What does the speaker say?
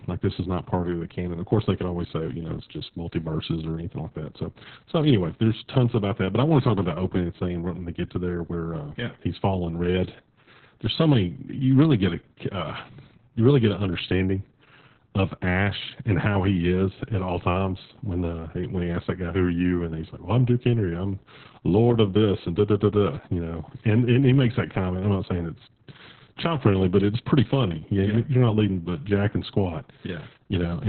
Like this is not part of the canon. Of course, they can always say you know it's just multiverses or anything like that. So so anyway, there's tons about that. But I want to talk about the opening scene when they get to there where uh, yeah. he's fallen red. There's so many. You really get a uh, you really get an understanding of Ash and how he is at all times. When uh, he, when he asks that guy, "Who are you?" and he's like, "Well, I'm Duke Henry. I'm Lord of this," and da da da da. You know, and and he makes that comment. I'm not saying it's child friendly, but it's pretty funny. Yeah, yeah. you're not leading, but Jack and Squat. Yeah, you know, and